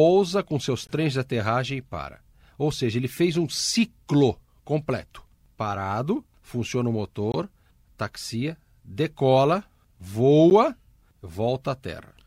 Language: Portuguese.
pousa com seus trens de aterragem e para. Ou seja, ele fez um ciclo completo. Parado, funciona o motor, taxia, decola, voa, volta à Terra.